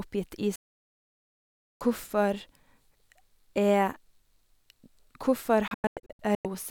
oppgitt i hvorfor er hvorfor har roser